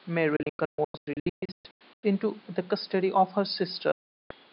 Mary Lincoln was released into the custody of her sister